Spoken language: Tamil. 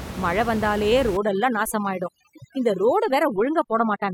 மழ வந்தாலே ரோடு எல்லாம் நாசமாயிடும், இந்த ரோடு வேற ஒழுங்கா போட மாட்டானுங்க.